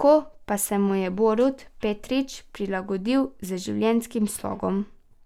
pa se mu je Borut Petrič prilagodil z življenjskim slogom?